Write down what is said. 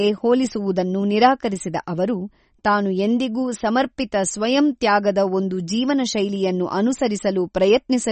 ಹೋಲಿಸುವುದನ್ನು ನಿರಾಕರಿಸಿದ ಅವರು, ತಾನು ಎಂದಿಗೂ ಸಮರ್ಪಿತ ಸ್ವಯಂ ತ್ಯಾಗದ ಒಂದು ಜೀವನಶೈಲಿಯನ್ನು ಅನುಸರಿಸಲು ಪ್ರಯತ್ನಿಸಲಿಲ್ಲ